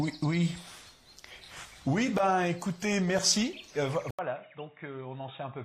oui, oui. Oui, ben écoutez, merci. Euh, voilà, donc on en sait un peu